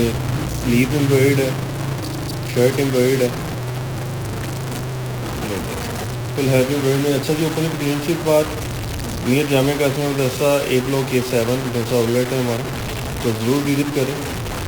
में स्लीव एम्ब्रॉयड है शर्ट एम्ब्रॉयड है ये देखें फुल हैवी एम्ब्रॉयड में अच्छा जी opposite clean sheet park near Jamia Qasim Madrasa A block A seven दूसरा उलट है हमारा तो ज़रूर विज़िट करें